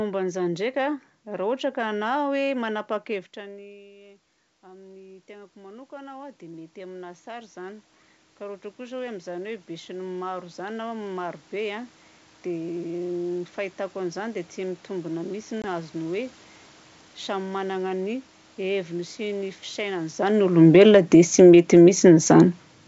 momba an'izany ndraika, raha ohatra ka anahy hoe manapa-kevitra ny amin'ny tenako manokagna aho a, dia mety aminahy tsara zany. Fa raha ohatra kosa hoe amin'izany hoe besinimaro izany na hoe olo-marobe a, dia ny fahitako an'izany dia tsy mitombina mihitsiny azony hoe samy managna ny heviny sy ny fisainany zany ny olombelogna dia tsy mety mihitsiny zany.